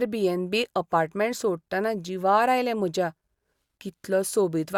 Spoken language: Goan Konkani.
ऍर.बी.एन.बी. अपार्टमेंट सोडटना जिवार आयलें म्हज्या, कितलो सोबीत